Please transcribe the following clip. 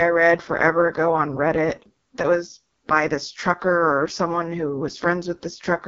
I read forever ago on Reddit that was by this trucker or someone who was friends with this trucker.